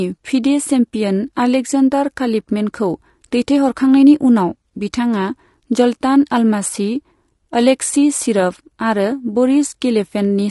FIDE champion Alexander खालीफमेनखौ दैथायहरखांनायनि उनाव, बिथाङा जल्टान अलमासी, अलेक्सी शिरभ आरो बरिस गेलफेन्डनि